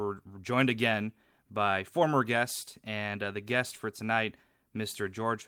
we're joined again by former guest and uh, the guest for tonight, Mr. George